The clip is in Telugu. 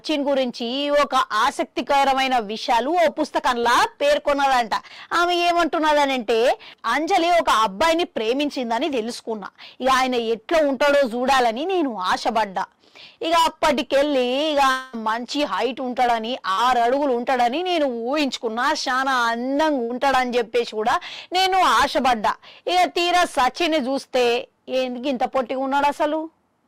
సచిన్ గురించి ఒక ఆసక్తికరమైన విషయాలు ఓ పుస్తకంలా పేర్కొన్నదంట ఆమె ఏమంటున్నదనంటే అంజలి ఒక అబ్బాయిని ప్రేమించిందని తెలుసుకున్నా ఇక ఆయన ఎట్లా ఉంటాడో చూడాలని నేను ఆశపడ్డా ఇక అప్పటికెళ్ళి ఇక మంచి హైట్ ఉంటాడని ఆరు అడుగులు ఉంటాడని నేను ఊహించుకున్నా చాలా అందంగా ఉంటాడని చెప్పేసి కూడా నేను ఆశపడ్డా ఇక తీరా సచిన్ని చూస్తే ఎందుకు ఇంత పొట్టిగా ఉన్నాడు అసలు